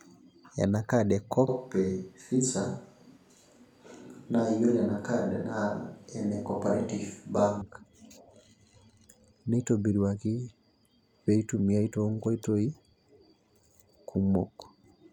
ena card ee coop pay visa, naa iyiolo ena card naa ene cooperative bank. neitobiruaki pee eitumiae too nkoitoi kumok.